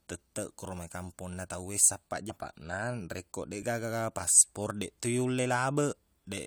mattetteq koro mei kampongna tauwe sappa apaqna rekko deqgaga ga paspor deq to yulle labeq deq-